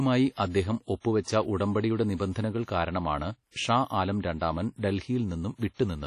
അദ്ദേഹം ഒപ്പുവെച്ച ഉടമ്പടിയുടെ നിബന്ധനകൾ കാരണമാണ് ഷാ ആലം രണ്ടാമൻ ഡൽഹിയിൽ നിന്ന് വിട്ടുനിന്നത്.